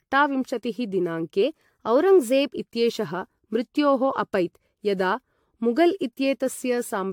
अष्टाविंशतिः दिनाङ्के औरङ्ग्जेब् इत्येषः मृत्योः अपैत् यदा मुगल् इत्येतस्य